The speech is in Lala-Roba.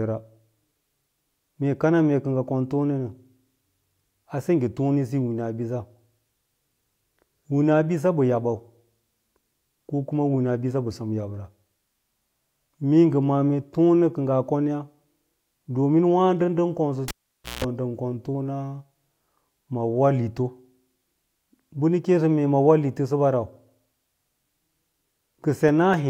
mee kanan mee kɚ ngɚ kon tone nɚ, a sengge tone siyi wina bisa, winabisa ɓɚ yadbɚu, ko kuma winsbisa ɓɚ semra, mee ngɚ ma’à mee tone kɚ ngaa konya domin wààdo nɚɚn konsɚ nɗɚn kon tona ma walito bɚ nɚ kêêsɚ mee ma wahto sɚba rau ngɚ senaa hê